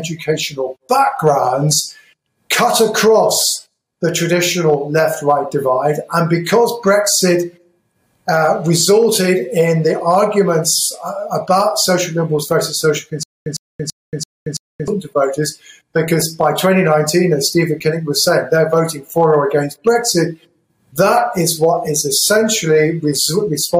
educational backgrounds cut across the traditional left-right divide and because brexit uh, resulted in the arguments uh, about social liberals versus social conservatives important to voters because by 2019, as Stephen Kinnock was saying, they're voting for or against Brexit that is what is essentially res